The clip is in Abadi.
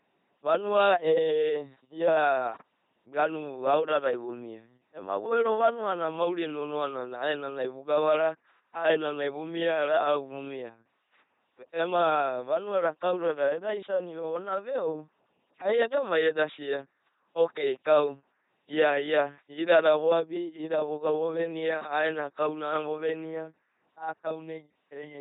Vanua e ia ganu aodadai vumia, vu ero vanua na ana mauri na nonoa nana a'aenanai vugavara, a'aenanai vumia, ra'aunai vumia. Ema vanua da kaudada eda isanio ona ve'o ai eda mai eda sia okei kau ia ia i'idada voabi i'ida voga vovenia a'aena kauna vovenia, a'a kauna ega eia